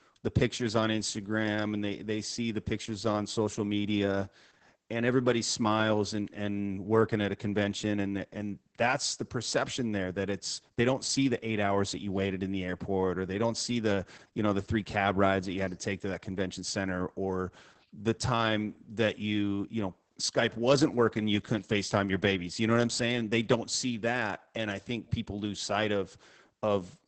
the pictures on Instagram and they, they see the pictures on social media and everybody smiles and, and working at a convention and and that's the perception there that it's they don't see the eight hours that you waited in the airport or they don't see the you know the three cab rides that you had to take to that convention center or the time that you you know Skype wasn't working you couldn't FaceTime your babies you know what I'm saying they don't see that and I think people lose sight of of